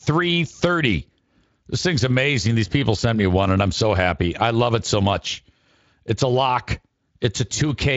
E330. This thing's amazing. These people sent me one, and I'm so happy. I love it so much. It's a lock, it's a 2K